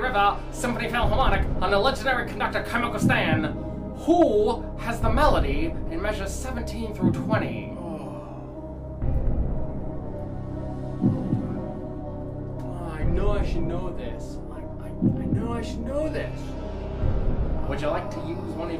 River Symphony Philharmonic on the legendary conductor Kamiko Stan, who has the melody in measures 17 through 20. Oh, I know I should know this. I, I, I know I should know this. Would you like to use one